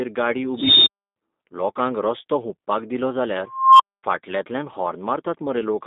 गाडी लोकांक रस्तो हुंपपाक दिलो जाल्यार फाटल्यांतल्यान हॉर्न मारतात मरे लोक